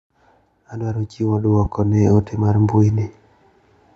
Adwaro chiwo duoko ne ote mar mbui ni.